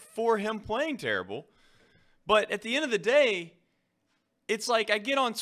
for him playing terrible. But at the end of the day, it's like I get on